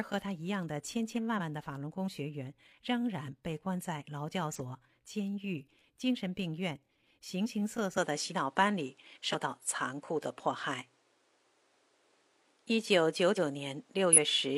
和他一样的千千万万的法轮功学员，仍然被关在劳教所、监狱、精神病院、形形色色的洗脑班里，受到残酷的迫害。一九九九年六月十